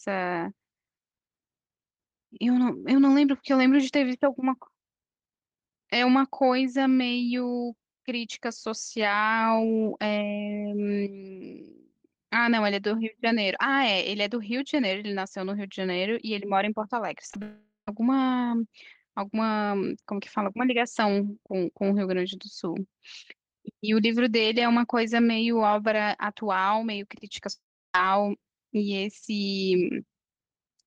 essa... Eu não, eu não lembro, porque eu lembro de ter visto alguma É uma coisa meio crítica social. é, hum, Ah, não, ele é do Rio de Janeiro. Ah, é, ele é do Rio de Janeiro, ele nasceu no Rio de Janeiro e ele mora em Porto Alegre. Sabia alguma, alguma, como que fala, alguma ligação com, com o Rio Grande do Sul. E o livro dele é uma coisa meio obra atual, meio crítica social. E esse,